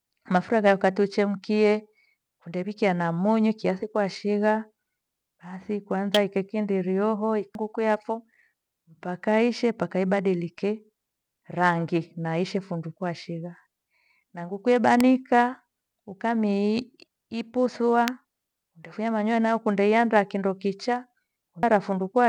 Mafura kaya wakati ichemkie ndewikia na munyu kiathi kwa shigha. Basi kuanza ikekindiriho ikaanga nguku yapho mpaka ishe mpaka ibadilike rangi na ishi fundu kwa shigha. Na nghuku yabanika ukami- iputhua ndothe manyoya nayo kundianza kindo kichaa, ndeibarafu nduku